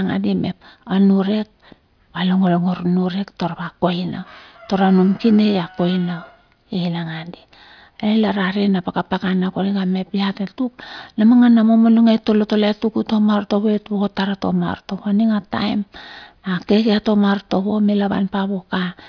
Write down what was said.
nangadi mep, anurek, walongo longor nurek tar va koina, tar num kine ia koina inangandi. Ai lar a re na paka pakana kondika mep ia te tut na manga na momonong ai tolotoloi ia tuk utua ma artovo iot vot tar atua ma artovo. Aninga taem a keke ma artovo mila wan pa wuoka,